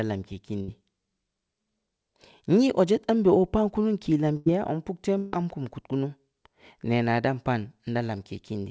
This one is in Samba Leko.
lamke kiin deu, nyi odjed ambe yaa oo pan kunu, nkii lamke zong puktemu, amko nkud kunu, nenaa dan pan nda lamke kiin